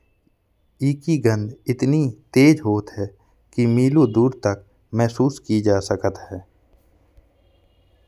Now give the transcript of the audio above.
उसकी गंध इतनी तेज होत है की मीलों दूर तक महसूस की जा सकत है।